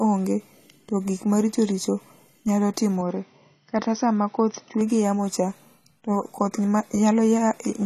onge, to gik maricho richo nyalo timore. Kata sama koth chwe gi yamocha, to koth nyalo